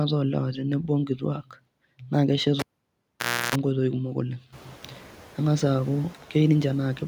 olewa tenebo onkituak naa keshet tonkoitoi kumok oleng keng'as aaku kei ninche naa